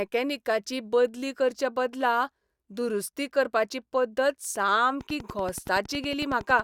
मेकॅनिकाची बदली करचे बदला दुरुस्ती करपाची पद्दत सामकी घोस्ताची गेली म्हाका.